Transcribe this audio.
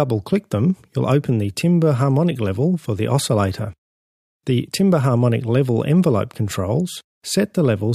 double click them, you'll open the timbre harmonic level for the oscillator. The timbre harmonic level envelope controls set the levels